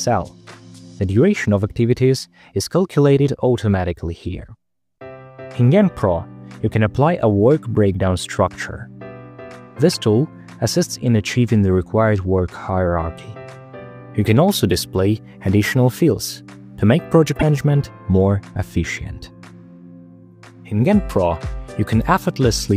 Excel. The duration of activities is calculated automatically here. In GanttPRO, you can apply a work breakdown structure. This tool assists in achieving the required work hierarchy. You can also display additional fields to make project management more efficient. In GanttPRO, you can effortlessly